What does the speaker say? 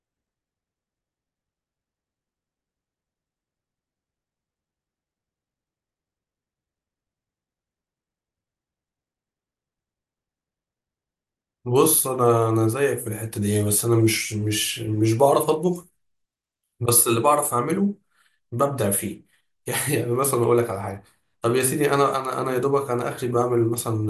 بص انا انا زيك في الحتة دي بس انا مش مش مش بعرف اطبخ بس اللي بعرف اعمله ببدع فيه يعني مثلا اقول لك على حاجه طب يا سيدي انا انا انا يا دوبك انا اخري بعمل مثلا